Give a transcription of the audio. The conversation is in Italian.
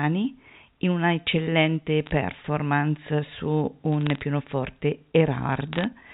brani in una eccellente performance su un pianoforte Erard